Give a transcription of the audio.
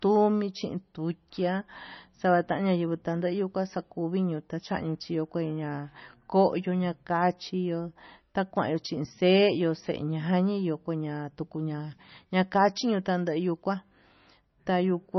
michindukia xavantaña yuu tandaña yuu kuaxakuvi machan tañuu, chio kueña kovo makachí chi iho takayu chinxeyuu xeñañi yukuña yuku ña'a nakachi kutandeyu kuá tayuukua